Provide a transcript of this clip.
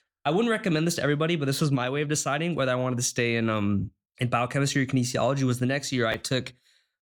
I wouldn't recommend this to everybody, but this was my way of deciding whether I wanted to stay in um in biochemistry or kinesiology. Was the next year I took